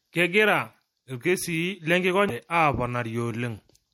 Kegira lkeesi lenkikonyare aaponari oleng'